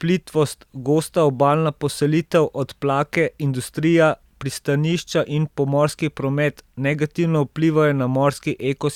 plitvost, gosta obalna poselitev, odplake, industrija, pristanišča in pomorski promet negativno vplivajo na morski